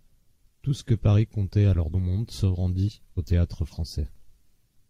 Tout ce que Paris comptait alors monde se rendit au Théâtre-Français.